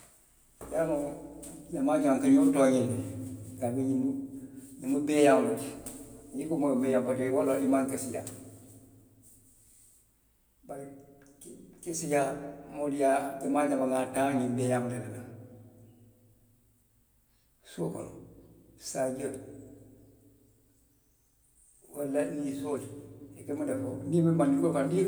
Ye a loŋ jamaa jamaa n ka- n ka fo ñiŋ mu beeyaŋo le ti, niŋ i ko moo ye i mu beeyaŋo le ti, wo loŋ i maŋ keseyaa bari keseyaabaliyaa moolu ye a taa jamaa jaa n ŋa a taa ñiŋ beeyaŋolu le la suo kono, saajio walla ninsoolu mandinkolu niŋ i